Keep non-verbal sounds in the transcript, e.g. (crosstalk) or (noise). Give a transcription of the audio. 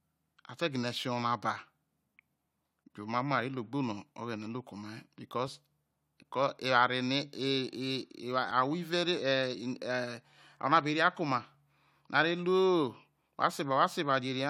a te gine sio oho na ba yo omamo oware ulogbo no oghene ru ke omai. Because eware ne ee (hesitation) ashwo lue (hesitation) amava be rria kuoma no a re ru wha se ba wha seba wha je rri ha